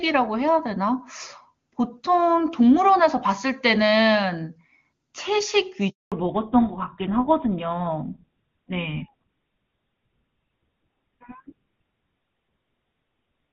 해야 되나? 보통 동물원에서 봤을 때는 채식 위주로 먹었던 것 같긴 하거든요. 네.